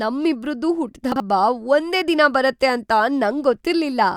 ನಮ್ಮಿಬ್ರದ್ದೂ ಹುಟ್ಟ್‌ಹಬ್ಬ ಒಂದೇ ದಿನ ಬರತ್ತೆ ಅಂತ ನಂಗೊತ್ತಿರ್ಲಿಲ್ಲ!